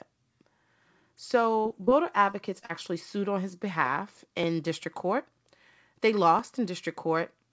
So, voter advocates actually sued on his behalf in district court. They lost in district court.